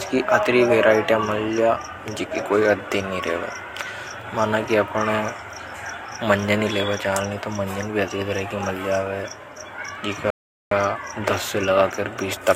की अत्री वैरायटियां मिल जावे जीकी कोई हद ही नी रेवे। माना की अपन हे मंजन ही लेवा चालनी तो मंजन भी अत्री तरह की मल जा। इक दश से लगार बीस